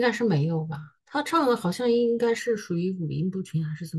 该是没有吧？他唱的好像应该是属于五音不全还是怎